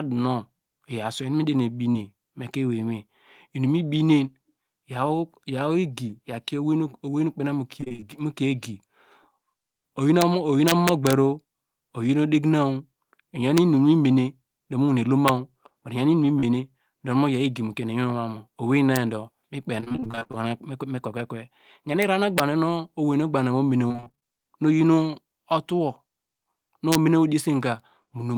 adonion, iyor aswei nu mi derene binem mu ekein ewei me, inum nu mi binen yaw egi yaw kie ewei nu ikpen okonu mu kie egi, oyan omomogbero oyan odeginan, iyan inum mu me ne, mi wa loma, iyan inum mu me ne mu wa yawu egi mu kiene iwiwu ma mu owei na ikpe okonu mikweke ekwe iyan irara nu ogbany ke mu mene wo nu oyinu utowo nu omenewo diesen ka